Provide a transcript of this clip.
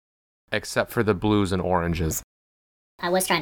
except for the blues and oranges. I was trying